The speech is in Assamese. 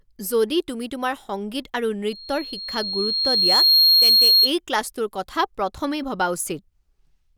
যদি তুমি তোমাৰ সংগীত আৰু নৃত্যৰ শিক্ষাক গুৰুত্ব দিয়া তেন্তে এই ক্লাছটোৰ কথা প্ৰথমেই ভবা উচিত।